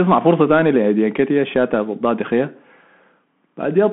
يصنع فرصه تاني لادي انكتيا الشاتع صدات اخيه بعديها